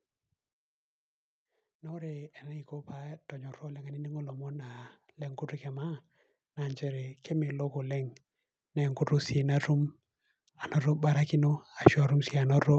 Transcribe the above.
na ore enaiko paa tunyorro oleng na aininin'go ilomon naa enkutuk ee maa, na nchere kemeelook oleng na nkutuk sii natuum anutabarakino asharu sii anaioto